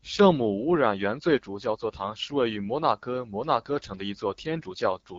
圣母无染原罪主教座堂是位于摩纳哥摩纳哥城的一座天主教主